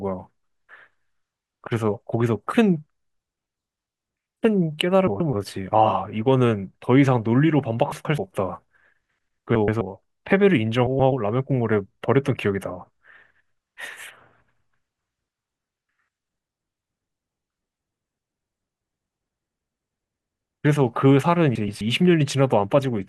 거야. 그래서 거기서 큰 큰 깨달음을 얻었지. 아, 이거는 더 이상 논리로 반박할 수가 없다. 그래서 패배를 인정하고 라면 국물에 버렸던 기억이다. 그래서 그 살은 이제 20년이 지나도 안 빠지고